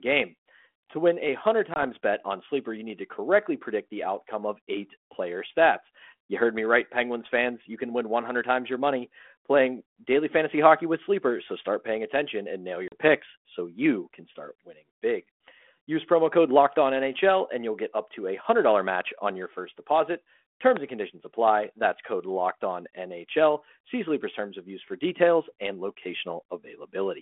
game. To win a 100 times bet on Sleeper, you need to correctly predict the outcome of eight player stats. You heard me right, Penguins fans. You can win 100 times your money playing daily fantasy hockey with Sleeper. So start paying attention and nail your picks so you can start winning big. Use promo code locked on NHL and you'll get up to a $100 match on your first deposit. Terms and conditions apply. That's code locked on NHL. See Sleeper's terms of use for details and locational availability.